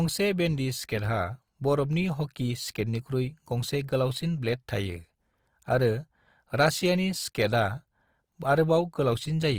गंसे बेंडी स्केटहा बरफनि हकी स्केटनिख्रुय गंसे गोलावसिन ब्लेड थायो, आरो "रासियानि स्केट" आ आरोबाव गोलावसिन जायो।